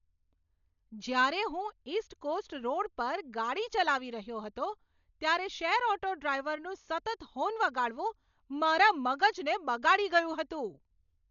જ્યારે હું east coast road પર ગાડી ચલાવી રહ્યો હતો, ત્યારે શેર ઓટો ડ્રાઈવરનું સતત હોર્ન વગાડવું મારા મગજને બગાડી ગયું હતું.